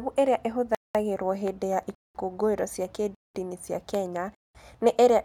ĩrĩa ĩhũthagĩrũo hĩndĩ ya ikũngũĩro cia kĩndini cia Kenya, nĩ ĩrĩa